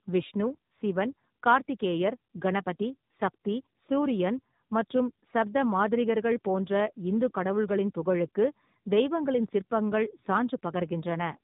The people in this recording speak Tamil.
விஷ்ணு, சிவன், கார்த்திகேயர், கணபதி, சக்தி, சூரியன் மற்றும் சப்த மாதரிகர்கள் போன்ற இந்து கடவுள்களின் புகழுக்கு தெய்வங்களின் சிற்பங்கள் சான்று பகர்கின்றன.